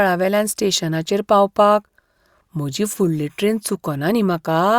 स्टेशनाचेर पावपाक, म्हजी फुडली ट्रेन चुकना न्ही म्हाका?